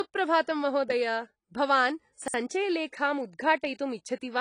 सुप्रभातं महोदय, भवान् सञ्चयलेखाम् उद्घाटयितुम् इच्छति वा?